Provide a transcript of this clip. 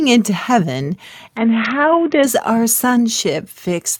into heaven, and how does our sonship fix